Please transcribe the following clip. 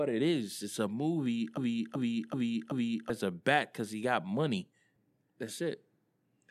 it is? It's a movie like a bat because he got money. That's it.